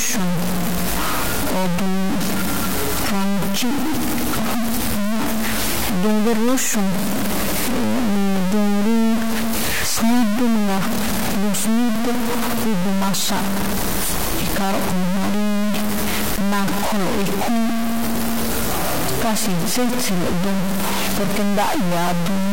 rúxo̱, o duun rawuun chíꞌ. Duun dí rúxo̱, e̱e̱ jnii, duun ríí smídú mangaa, duun smídú, rí duun maxaꞌ, ikhaa rúꞌkho̱ ñajuun ríí nakholo̱ꞌ ikhúún. Casi tsétse̱lo̱ꞌ duun, porque ndaꞌya̱a duun